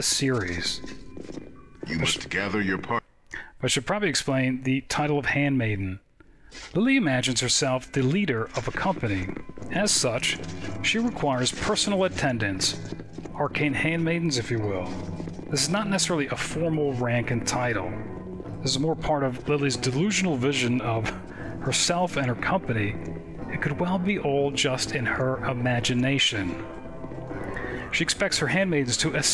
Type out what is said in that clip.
series. You must gather your part. I should probably explain the title of handmaiden. Lilly imagines herself the leader of a company. As such, she requires personal attendants, arcane handmaidens, if you will. This is not necessarily a formal rank and title. This is more part of Lilly's delusional vision of herself and her company. It could well be all just in her imagination. She expects her handmaidens to